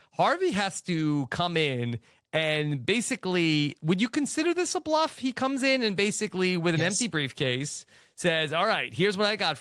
Harvey has to come in and basically, would you consider this a bluff? He comes in and basically, with an yes. empty briefcase, says, All right, here's what I got